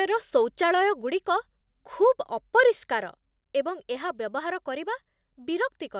ଶୌଚାଳୟଗୁଡ଼ିକ ଖୁବ୍ ଅପରିଷ୍କାର ଏବଂ ଏହା ବ୍ୟବହାର କରିବା ବିରକ୍ତିକର।